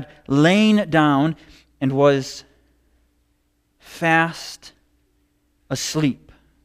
lain down and was fast asleep.